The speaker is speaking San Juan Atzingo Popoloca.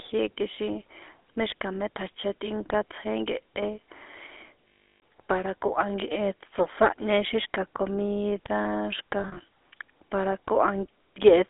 jié kixin mé xi̱kaha mé tjacha tꞌinka tsjé nkehe para koha nkehe tso̱sáhña ixi xi̱kaha comida a para koha nkehe